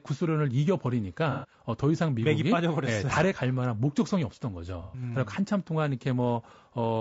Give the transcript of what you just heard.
구소련을 이겨 버리니까 어, 더 이상 미국이 예, 달에 갈 만한 목적성이 없었던 거죠. 음. 그래서 한참 동안 이렇게 뭐 어,